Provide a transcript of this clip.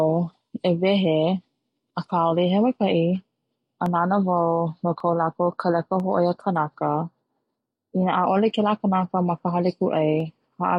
e wehe aka ʻaʻole ia he mea maikaʻi a nana wau no ka lakou kaleka hoʻoia kanaka i na ʻaʻole kela kanaka ma ka hale kuʻai haʻawi